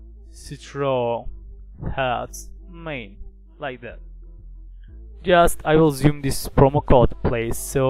Citro Hats Main like that. Just I will zoom this promo code place so